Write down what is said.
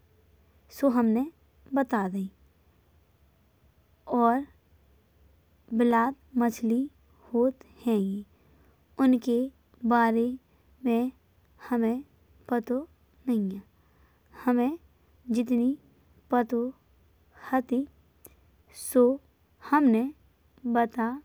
सो हमने बता दई और बिलायत मछली होत हैंगी। उनके बारे में हमें पता नइया हमें जितनी पता हती सो हमने बता